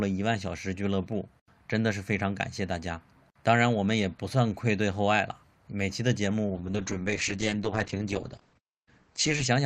了一万小时俱乐部，真的是非常感谢大家。当然，我们也不算愧对厚爱了。每期的节目，我们的准备时间都还挺久的。其实想